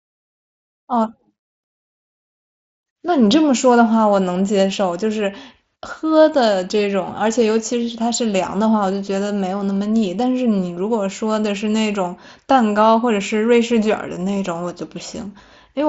哦。那你这么说的话，我能接受，就是喝的这种，而且尤其是它是凉的话，我就觉得没有那么腻。但是你如果说的是那种蛋糕或者是瑞士卷儿的那种，我就不行，因为